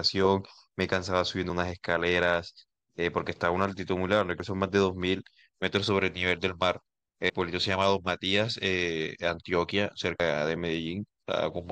respiración, me cansaba subiendo unas escaleras, eh, porque estaba a una altitud muy larga, creo que son más de 2.000 metros sobre el nivel del mar. El pueblo se llama Dos Matías, eh, Antioquia, cerca de Medellín, está como